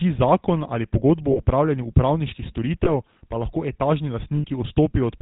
zakon ali pogodbo opravljanju upravniških storitev, pa lahko etažni lastniki odstopijo od